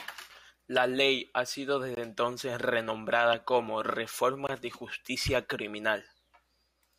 La ley ha sido desde entonces renombrada como "reformas de justicia criminal".